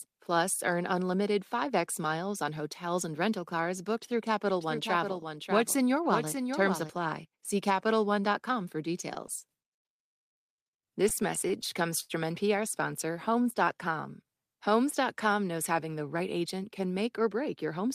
Plus, earn unlimited 5x miles on hotels and rental cars booked through Capital One Travel. What's in your wallet? Terms apply. See CapitalOne.com for details. This message comes from NPR sponsor, Homes.com. Homes.com knows having the right agent can make or break your home